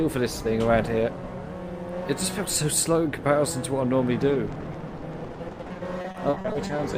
for this thing around here. It just felt so slow in comparison to what I normally do. Oh, Gary Townsend,